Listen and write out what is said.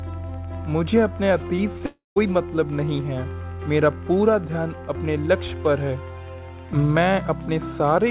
मुझे अपने अतीत से कोई मतलब नहीं है मेरा पूरा ध्यान अपने लक्ष्य पर है मैं अपने सारे